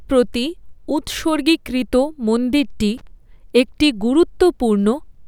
প্রতি উৎসর্গিকৃত মন্দিরটি একটি গুরুত্বপূর্ণ